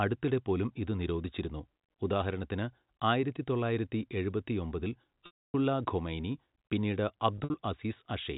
അടുത്തിടെ പോലും ഇത് നിരോധിച്ചിരുന്നു, ഉദാഹരണത്തിന് ആയിരത്തി തൊള്ളായിരത്തി എഴുപത്തിയൊമ്പതിൽ റൂഹുള്ള ഖൊമൈനി, പിന്നീട് അബ്ദുൽ അസീസ് അഷെയ്ഖ്.